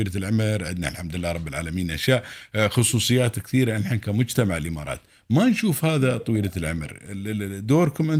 العمر عندنا الحمد لله رب العالمين اشياء آه، خصوصيات كثيره نحن كمجتمع الامارات ما نشوف هذا طويله العمر دوركم